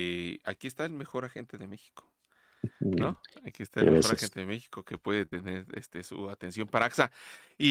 aquí está el mejor agente de México. ¿no? Aquí está la gente de México que puede tener este, su atención para AXA.